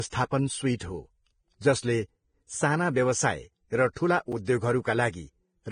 व्यवस्थापन सुइट हो, जसले साना व्यवसाय र ठुला उद्योगहरूका लागि